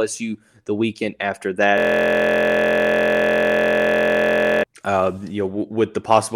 LSU the weekend after that. uh, you know, w- with the possibility